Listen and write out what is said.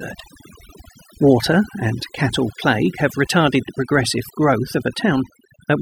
Water and cattle plague have retarded the progressive growth of a town that